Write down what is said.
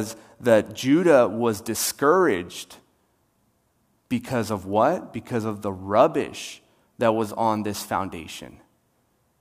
that Judah was discouraged because of what? Because of the rubbish that was on this foundation.